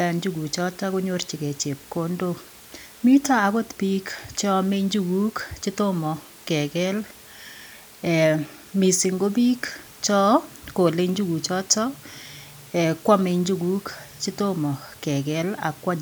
njuguchuto konyorchingei chepkondok mito akot piik cheomei njuguk chetomo kekel mising ko piik chokolei njuguchuto koomei njuguk chetomo kekel akoonyiny